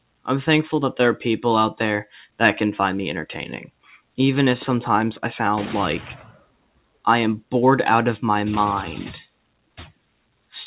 I'm thankful that there are people out there that can find me entertaining. Even if sometimes I sound like I am bored out of my mind.